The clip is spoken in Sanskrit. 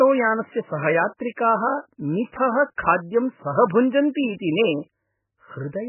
आटोयानस्य सहयात्रिकाः मिथः खाद्यं सहभुञ्जन्ति इति मे